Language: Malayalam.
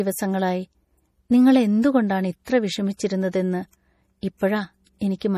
ദിവസങ്ങളായി നിങ്ങൾ എന്തുകൊണ്ടാണ് ഇത്ര വിഷമിച്ചതിരുന്നത് എന്ന് ഇപ്പോഴാ എനിക്ക്